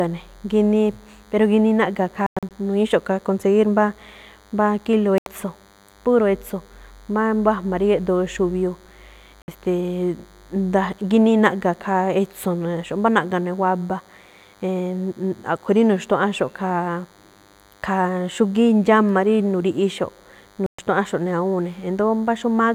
ne̱. Ginii, pero ginii naꞌga̱ khaa, nu̱ñi̱íxo̱ꞌ kha conseguir mbá, mbá kilo etso̱, puro etso̱, mbá mbá a̱jma̱ rí géꞌdoo xuviuu. E̱ste̱e̱, ginii naꞌga̱ khaa etso̱ no̱ne̱xo̱ꞌ, mbá naꞌga̱ ne̱ waba. E̱e̱n, a̱ꞌkhue̱n rí nu̱xtuáꞌánxo̱ꞌ khaa, khaa xúgíí ndxáma rí nu̱riꞌxo̱ꞌ, nu̱xtuáꞌánxo̱ꞌ ne̱ awúun ne̱. E̱ndo̱ó mbá xóo mágá